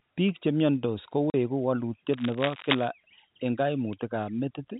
Bik che miandos ko koweku walutyet nebo kila eng' kaimutikab metit